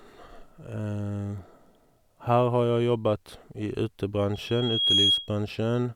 Her har jeg jobbet i utebransjen utelivsbransjen.